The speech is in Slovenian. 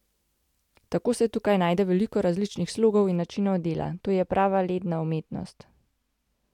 Tako se tukaj najde veliko različnih slogov in načinov dela, to je prava ledna umetnost.